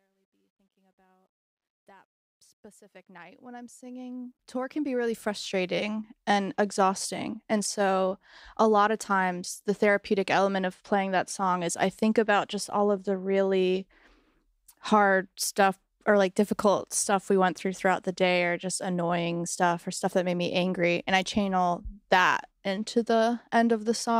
be thinking about that specific night when I'm singing. Tour can be really frustrating and exhausting. And so, a lot of times, the therapeutic element of playing that song is I think about just all of the really hard stuff or like difficult stuff we went through throughout the day or just annoying stuff or stuff that made me angry and i channel that into the end of the